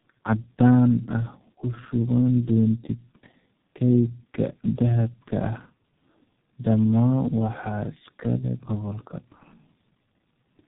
caddaan ah ku shuban doontid kaydka dahabka ah, dhammaan waxaa iska leh Gobolka.